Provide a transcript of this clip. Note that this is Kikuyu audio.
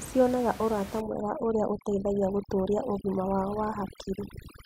cionaga ũrata mwega ũrĩa ũteithagia gũtũũria ũgima wao wa hakiri.